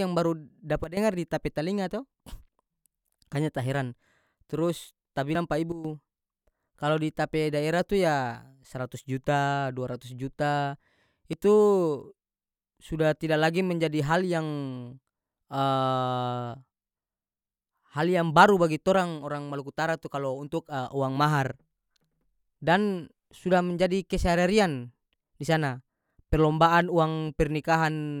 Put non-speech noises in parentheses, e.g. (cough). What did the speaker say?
yang barud dapa dengar di ta pe talinga to kanya ta heran trus ta bilang pa ibu kaalo di ta pe daerah tu yah saratus juta dua ratus juta itu sudah tida lagi menjadi hal yang (hesitation) hal yang baru bagi torang orang maluku utara tu kalo untuk (hesitation) uang mahar dan suda menjadi kesehariharian di sana perlombaan uang pernikahan.